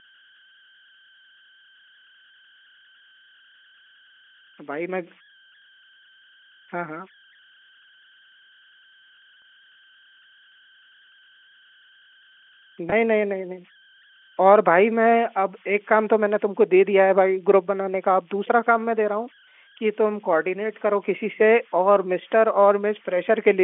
भाई मैं हाँ हाँ नहीं नहीं नहीं नहीं और भाई मैं अब एक काम तो मैंने तुमको दे दिया है भाई ग्रुप बनाने का अब दूसरा काम मैं दे रहा हूँ कि तुम कोऑर्डिनेट करो किसी से और मिस्टर और मिस फ्रेशर के लिए